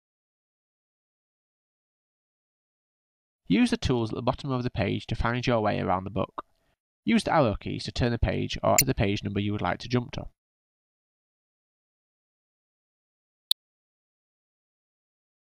Use the tools at the bottom of the page to find your way around the book. Use the arrow keys to turn the page or the page number you would like to jump to.